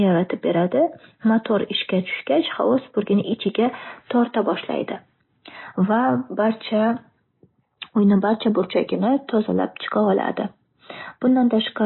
yaratib beradi. Motor ishga tushgach havo supurgini ichiga torta boshlaydi va barcha- uyni barcha burchagini tozalab chiqa oladi. Bundan tashqari,